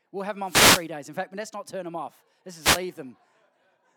We'll have them on for three days. In fact, let's not turn them off. Let's just leave them.